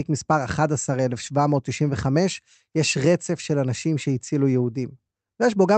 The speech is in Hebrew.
מספר 11,795, יש רצף של אנשים שהצילו יהודים. ויש בו גם